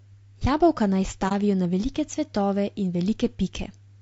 Jabolka naj stavijo na velike cvetove in velike pike.